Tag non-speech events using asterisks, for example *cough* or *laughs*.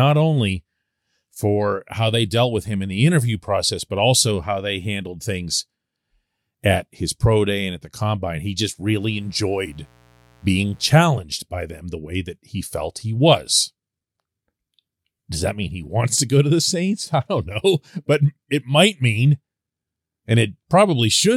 not only for how they dealt with him in the interview process, but also how they handled things at his pro day and at the combine. He just really enjoyed being challenged by them the way that he felt he was. Does that mean he wants to go to the Saints? *laughs* I don't know, but it might mean, and it probably should